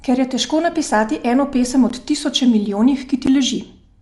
Ker je težko napisati eno pesem od tisoče milijonih, ki ti leži.